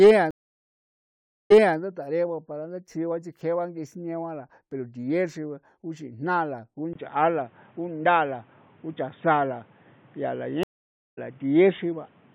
thiyea ntha tare ba para ndatsi ba sikjee ba ng'i sine ba la pero thiye xri ba uxijna la, kunch'a la, kuntha la, kuchasan la, yaa la ñegu la thiye xri ba.